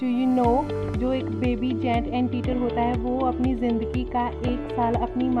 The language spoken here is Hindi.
डू यू नो जो एक बेबी जेंट एंड टीटर होता है वो अपनी ज़िंदगी का एक साल अपनी